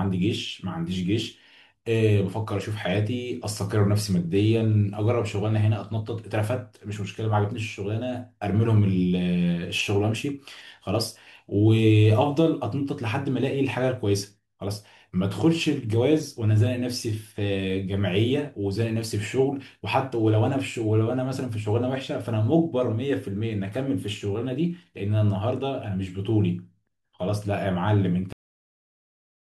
عندي جيش ما عنديش جيش أه بفكر اشوف حياتي استقر نفسي ماديا اجرب شغلانه هنا اتنطط اترفدت مش مشكله ما عجبتنيش الشغلانه ارمي لهم ال- آه، الشغل وامشي خلاص وافضل اتنطط لحد ما الاقي الحاجه الكويسه خلاص ما ادخلش الجواز وانا زانق نفسي في جمعيه وزانق نفسي في شغل وحتى ولو انا في شغل ولو انا مثلا في شغلانه وحشه فانا مجبر 100% ان اكمل في الشغلانه دي لان انا النهارده انا مش بطولي خلاص لا يا معلم انت